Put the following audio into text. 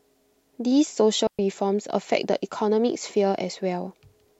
these social reforms affect the economic sphere as well